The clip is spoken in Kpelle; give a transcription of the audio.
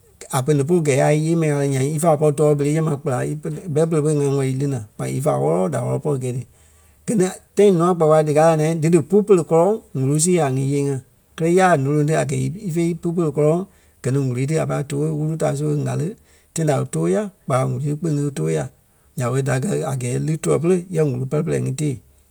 A pene pôlu kɛi a íyee mɛi ɣále nyaŋ ífa pɔri tɔ̀ɔ bere yɛ ma kpera í- pere ɓɛ pere ɓé ŋa wɛli í lí naa kpa ífa wɔ́lɔ-wɔlɔ da wɔlɔ-wɔlɔ pɔri gɛi tí. Gɛ ni tãi nûa kpaya kpaya díkaa la naa dí dí pú pere kɔlɔŋ wúru sii ŋai ŋí yée-ŋa. Kɛlɛ ya a ǹóloŋ ti a gɛɛ ífe pú pere kɔlɔŋ gɛ ni ŋ̀úru ti a pai tooi wúru da su a ɣále tãi da e tòo ya kpa ŋ̀úrui kpîŋ e tòo ya. Nya ɓé da gɛ̀ a gɛɛ e lí tuɛ-pere yɛ ŋ̀úrui pɛlɛ-pɛlɛ ŋí tée.